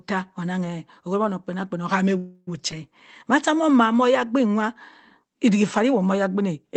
atta onnane owuri bẹ onnon kpunankpan ohami ewott che macha maman ko oyadinn nwa idik afa si wo ko oyadinn-a